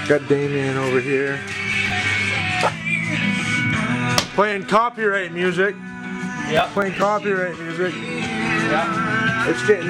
got Damien over here playing copyright music. Yeah. Playing copyright music. Yeah. It's getting